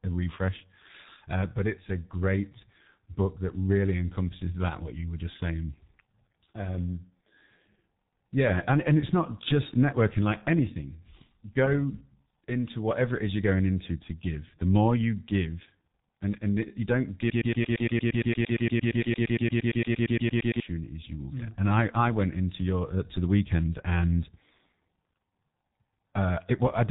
a refresh. Uh, but it's a great book that really encompasses that what you were just saying. Um, yeah, and and it's not just networking; like anything, go into whatever it is you're going into to give. The more you give, and and it, you don't give opportunities you will mm. get. And I I went into your uh, to the weekend and. Uh, it, well, I